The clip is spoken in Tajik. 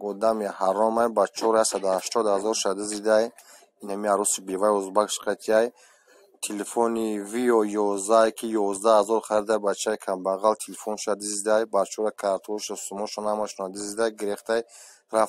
одами ҳаромай ба чор садҳаштод ҳазор шада зидай нами арӯси бевай узбакшкатиай телефони вио ёздаи ки ёздаҳ ҳазор харида бачаи камбағал телефон шади зидай бачора картоша сумошон ҳамашонади зидай гирехтай